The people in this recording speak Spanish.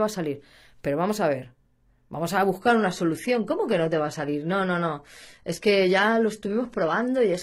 va a salir. Pero vamos a ver, vamos a buscar una solución. ¿Cómo que no te va a salir? No, no, no. Es que ya lo estuvimos probando y es